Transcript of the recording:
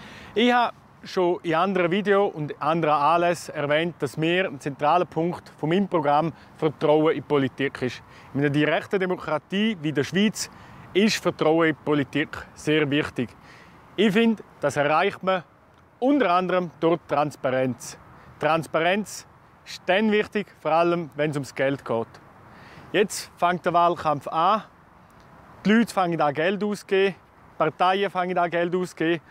Ich habe schon in anderen Videos und anderen Anlässen erwähnt, dass mir ein zentraler Punkt von meinem Programm Vertrauen in Politik ist. In einer direkten Demokratie wie der Schweiz ist Vertrauen in Politik sehr wichtig. Ich finde, das erreicht man unter anderem durch Transparenz. Transparenz ist dann wichtig, vor allem wenn es ums Geld geht. Jetzt fängt der Wahlkampf an. Die Leute fangen an Geld auszugeben, Parteien fangen an Geld auszugeben.